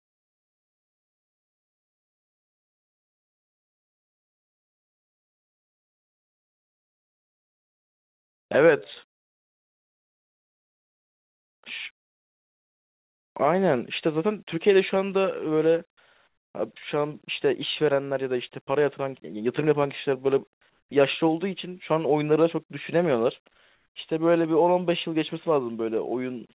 Evet. Aynen işte zaten Türkiye'de şu anda böyle abi şu an işte işverenler ya da işte para yatıran yatırım yapan kişiler böyle yaşlı olduğu için şu an oyunları çok düşünemiyorlar. İşte böyle bir 10-15 yıl geçmesi lazım böyle oyun